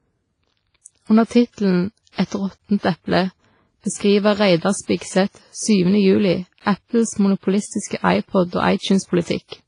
Under tittelen «Et råttent eple» beskriver Reidar Spigseth 7. juli Apples monopolistiske iPod- og iTunes-politikk.